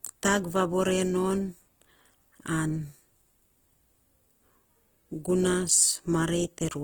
tag vabore non, an gunas marei te